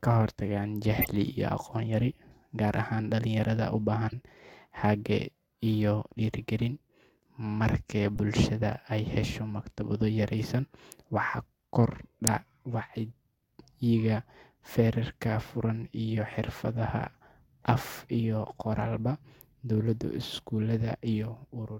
ka hortagaan jahli iyo aqoon yari, gaar ahaan dhalinyarada u baahan hage iyo dhiirigelin. Marka bulshada ay hesho maktabado tayeysan, waxaa kordha wacyiga, fekerka furan, iyo xirfadaha af iyo qoraalba. Dowladda, iskuulada, iyo